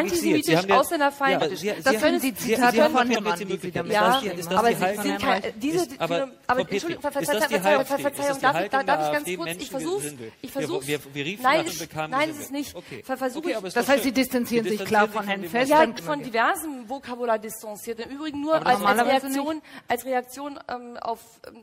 ich Sie jetzt. Sie haben ja, ausländerfeindlich, Sie, das können Sie Zitate von doch jetzt die Möglichkeit. Ja, ist das, ist das aber die Haltung? Diese, ist, aber, aber Entschuldigung, Ver ist das die Haltung AfD? Verzeihung, darf, ich ganz kurz, ich versuche ich versuche wir, wir riefen Nein, und bekamen Nein, es ist nicht. das heißt, Sie distanzieren sich klar von Herrn Fest, dann von diversen Vokabular distanziert, im Übrigen nur als Reaktion Reaktion, als Reaktion ähm, auf ähm,